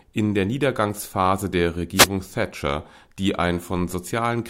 in der Niedergangsphase der Regierung Thatcher, die ein von sozialen